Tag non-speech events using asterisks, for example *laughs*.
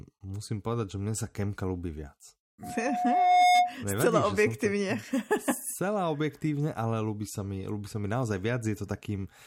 musím povedať, že mne sa Kemka ľubí viac. *laughs* Nevadí, Zcela objektivně. To... *laughs* Zcela objektivně, ale lubí sa mi, lubí sa mi naozaj viac, je to takým